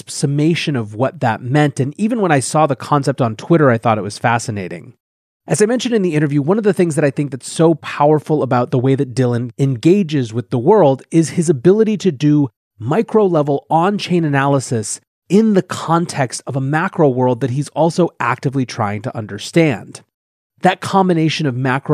summation of what that meant. And even when I saw the concept on Twitter, I thought it was fascinating. As I mentioned in the interview, one of the things that I think that's so powerful about the way that Dylan engages with the world is his ability to do micro level on chain analysis in the context of a macro world that he's also actively trying to understand. That combination of macro